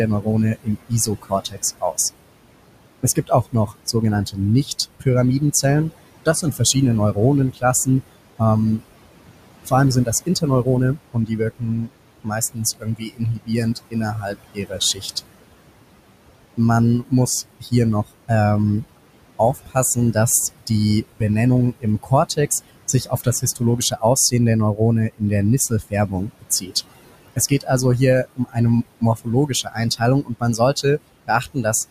der Neurone im Isokortex aus. Es gibt auch noch sogenannte Nicht-Pyramidenzellen. Das sind verschiedene Neuronenklassen. Ähm, vor allem sind das Interneurone und die wirken meistens irgendwie inhibierend innerhalb ihrer Schicht. Man muss hier noch ähm, aufpassen, dass die Benennung im Kortex sich auf das histologische Aussehen der Neurone in der Nisselfärbung bezieht. Es geht also hier um eine morphologische Einteilung und man sollte beachten, dass